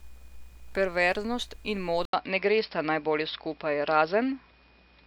Perverznost in moda ne gresta najbolje skupaj, razen ...